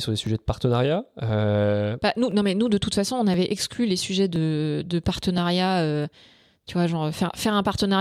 sur des sujets de partenariat. Euh... Bah, nous, non mais nous de toute façon, on avait exclu les sujets de, partenariat. Euh, tu vois, genre faire un partenariat